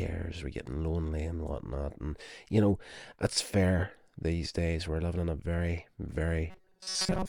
cares, we're getting lonely and whatnot. And you know, it's fair these days. We're living in a very, very selfish